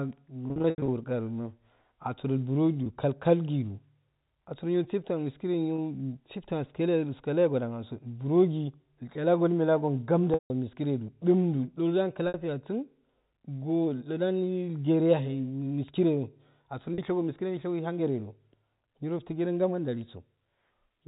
gomna surogoro kajo ma asuroburo ju kai kai giju asuro siftangi miskirenyo insiftansikilayo iskilayogotan aso buro giichai ago gimmey yamju imiskireju jom ju jor jam clatiya sun so dodani gereyayihemiskereyo asuro jaishigo miskiri jai shago ihangereju niro iti gerega majalso